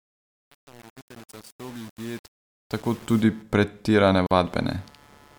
Nisem ljubiteljica strogih diet, tako tudi pretirane vadbe ne.